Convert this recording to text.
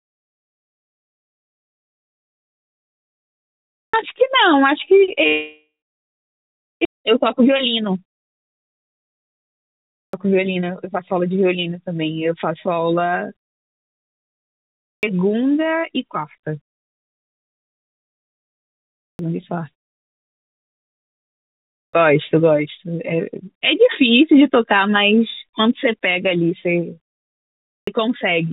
Acho que não, acho que eu toco violino, toco violino, eu faço aula de violino também. Eu faço aula segunda e quarta. Segunda e quarta. Gosto, gosto. É, é difícil de tocar, mas quando você pega ali, você você consegue